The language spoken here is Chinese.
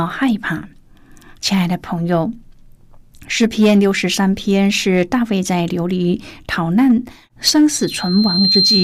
害怕。”亲爱的朋友，诗篇六十三篇是大卫在流离逃难、生死存亡之际